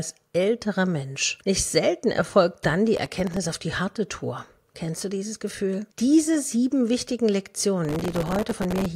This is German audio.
als älterer Mensch. Nicht selten erfolgt dann die Erkenntnis auf die harte Tour. Kennst du dieses Gefühl? Diese sieben wichtigen Lektionen, die du heute von mir